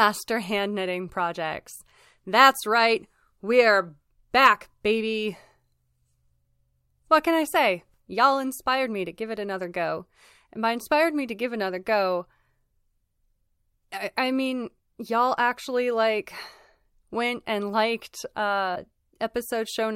Master Hand Knitting Projects. That's right, we're back, baby. What can I say? Y'all inspired me to give it another go. And by inspired me to give another go, I, I mean, y'all actually like went and liked uh episode show